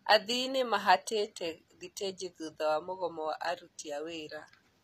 Athii nimahatĩte thitĩji thutha wa mũgomo wa aruti a wĩra.